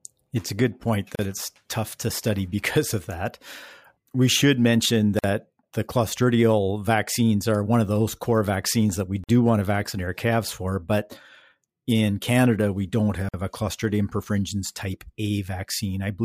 It's a good point that it's tough to study because of that. We should mention that the clostridial vaccines are one of those core vaccines that we do want to vaccinate our calves for, but in Canada, we don't have a Clostridium perfringens type A vaccine. I